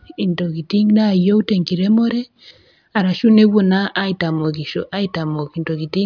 ntokitin naayeu te enkiremore, arashu nepuo naa aitamokisho, aitamok intokitin